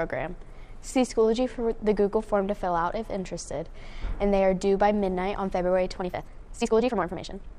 Program see Schoology for the Google form to fill out if interested, and they are due by midnight on February 25th. See Schoology for more information.